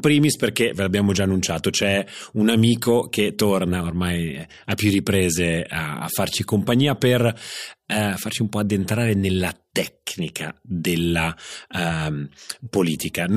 primis perché, ve l'abbiamo già annunciato, c'è un amico che torna ormai eh, a più riprese a, a farci compagnia per eh, farci un po' addentrare nella tecnica della um, politica.